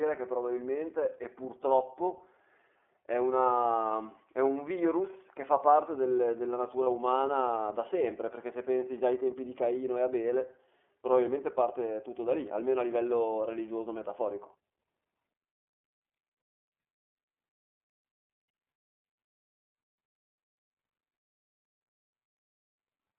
dire che probabilmente e purtroppo è una, è un virus che fa parte del- della natura umana da sempre, perché se pensi già ai tempi di Caino e Abele, probabilmente parte tutto da lì, almeno a livello religioso metaforico.